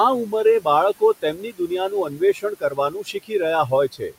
આ ઉંમરે, બાળકો તેમની દુનિયાનું અન્વેષણ કરવાનું શીખી રહ્યા હોય છે.